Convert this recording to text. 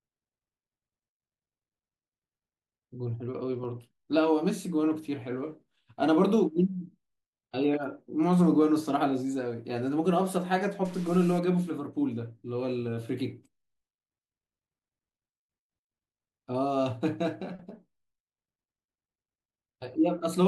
جون حلو قوي برضه لا هو ميسي جوانه كتير حلوه انا برضو ايوه معظم اجوانه الصراحه لذيذه قوي يعني ده ممكن ابسط حاجه تحط الجون اللي هو جابه في ليفربول ده اللي هو الفري كيك اه يا- اصل